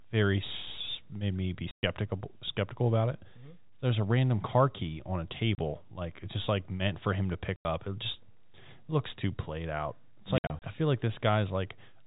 very made me be skeptical skeptical about it. Mm-hmm. There's a random car key on a table, like it's just like meant for him to pick up. It just looks too played out. It's like yeah. I feel like this guy's like